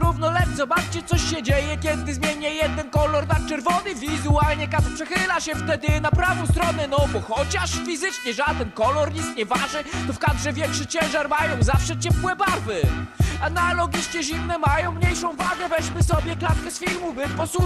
równoległ, zobaczcie co się dzieje Kiedy zmienię jeden kolor na czerwony, wizualnie kadr przechyla się wtedy na prawą stronę No bo chociaż fizycznie żaden kolor nic nie waży, to w kadrze większy ciężar mają zawsze ciepłe barwy Analogicznie zimne mają mniejszą wagę Weźmy sobie klatkę z filmu, by posłużyć